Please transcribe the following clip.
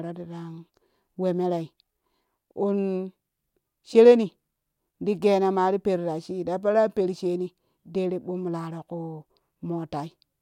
roo ti taa we mereo un shereni ti gena mai peru rashi ta pera peru sheni deri ɓumlaroo kuu motai